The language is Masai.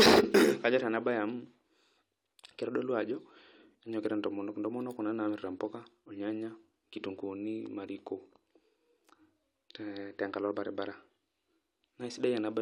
Kanyor enabae amu, kitodolu ajo, kenyokita ntomonok, ntomonok kuna namirta mpuka, ornyanya, nkitunkuuni, mariko, tenkalo orbaribara. Na sidai enabae